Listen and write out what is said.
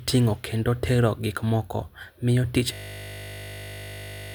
ting'o kendo tero gik moko, miyo tich